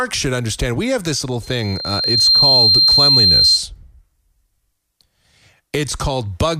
should understand we have this little thing. Uh, it's called cleanliness, it's called bug